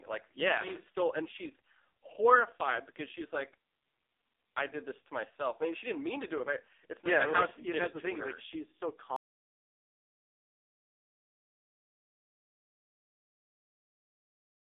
like, yeah, she's still and she's horrified because she's like, I did this to myself. I mean, she didn't mean to do it, but it's yeah, the house. that's the thing. Her. Like, she's still conscious